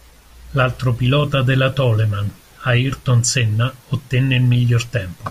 L'altro pilota della Toleman, Ayrton Senna, ottenne il miglior tempo.